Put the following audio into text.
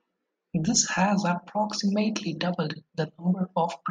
This has approximately doubled the number of